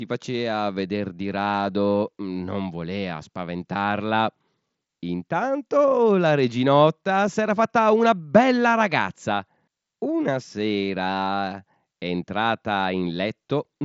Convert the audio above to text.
faceva veder di rado, non voleva spaventarla. Intanto la reginotta s'era fatta una bella ragazza. Una sera, entrata in letto,